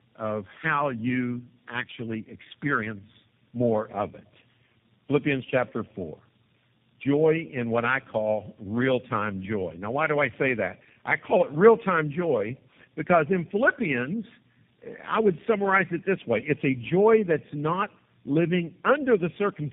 of how you actually experience more of it. Philippians chapter 4 joy in what I call real time joy. Now, why do I say that? I call it real time joy because in Philippians, I would summarize it this way it's a joy that's not living under the